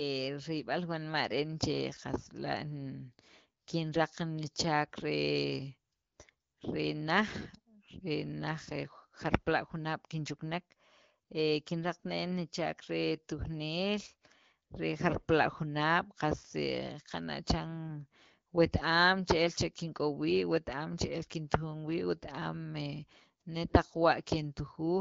riyb'al wanma' re'en che qast b'la' nn kinraq nichaak re re naj, naj, jarpala' junaab' kinchuknek e kinraqt ne' nichaak re tujneel re jarpala' junaab', qas he qana' chan wet- am che'el he kik'ob wii', wet- am che'el kintujun wii', wet- am he netaq wa' kintujuj